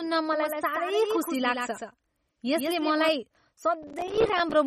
सुन्न मलाई साह्रै खुसी लाग्छ। यसले मलाई सधैँ राम्रो